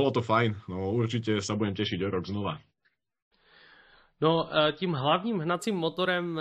to fajn. No, určite sa budem tešiť o rok znova. No, e, tím hlavním hnacím motorem, e,